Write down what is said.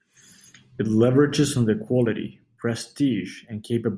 It leverages on the quality, prestige and